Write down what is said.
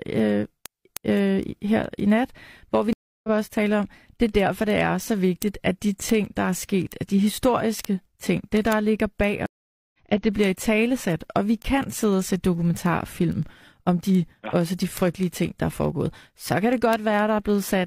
øh, øh, her i nat, hvor vi også taler om, det er derfor, det er så vigtigt, at de ting, der er sket, at de historiske ting, det der ligger bag at det bliver i talesat, og vi kan sidde og se dokumentarfilm om de ja. også de frygtelige ting, der er foregået. Så kan det godt være, der er blevet sat